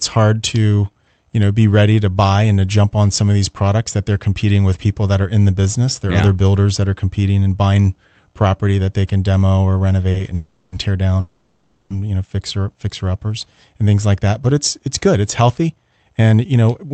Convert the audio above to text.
hard to you know, be ready to buy and to jump on some of these products that they're competing with people that are in the business. There are yeah. other builders that are competing and buying property that they can demo or renovate and tear down, you know, fixer fixer uppers and things like that. But it's it's good. It's healthy. And you know, when